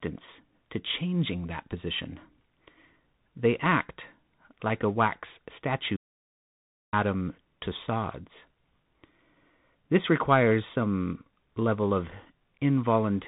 to changing that position. They act like a wax statue Madame Tussaud's. This requires some level of involuntary